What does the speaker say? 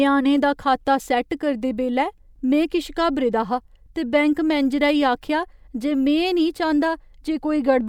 ञ्याणे दा खाता सैट्ट करदे बेल्लै में किश घाबरे दा हा ते बैंक मनेजरै ई आखेआ जे में निं चांह्दा जे कोई गड़बड़